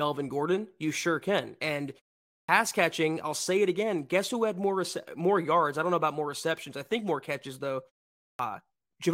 Melvin Gordon? You sure can. And pass catching, I'll say it again. Guess who had more rece- more yards? I don't know about more receptions. I think more catches, though. Uh,